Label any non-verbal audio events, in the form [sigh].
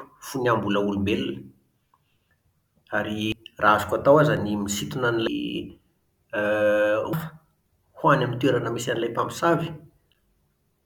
fony aho mbola olombelona. Ary [hesitation] raha azoko atao aza ny misintona an'ilay [hesitation] aa [hesitation] hafa ho any amin'ny toerana misy an'ilay mpanosavy,